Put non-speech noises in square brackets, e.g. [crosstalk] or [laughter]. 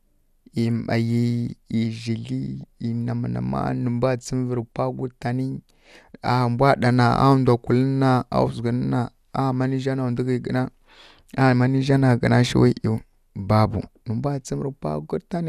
ˈyi mai ˈyi zhidlyi ˈyi nama-nama nǝ mbwa tsǝmǝvǝ rǝ pwa gutanǝ mbwa ɗana a ndwa kulǝ na a zughǝ na mani zha na ndughǝi gǝna a mani zha na gǝna shǝwi [hesitation] babu nǝ mbwa tsǝmǝvǝ rǝ pwa gutanǝ